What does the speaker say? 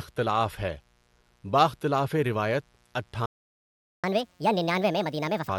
اختلاف ہے۔ باختلافِ روایت اٹھانوے یا ننانوے میں مدینہ میں وفات